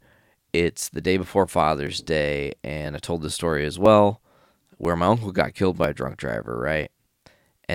It's the day before Father's Day, and I told this story as well, where my uncle got killed by a drunk driver, right?